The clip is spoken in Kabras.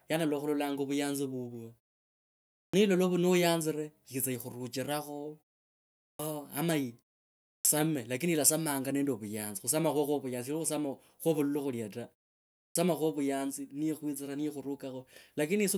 yanela khulolanga vuyanzi vuvwo, nilola noyanzre, yitsa ikhuruchirakho ooh ama yisame lakini ilasamanga nende vuyanzi. Khusoma khwa vuyanzi nikhwitsira nikhurukakho, lakini suku